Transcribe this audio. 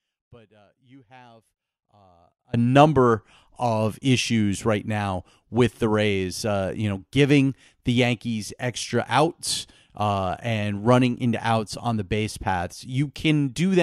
number of issues right now with the Rays. Uh, you know, giving the Yankees extra outs. Uh, and running into outs on the base paths. You can do